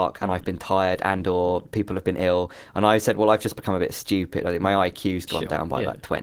and I've been tired and or people have been ill and I said, well, I've just become a bit stupid. I think my IQ's gone sure. down by yeah. like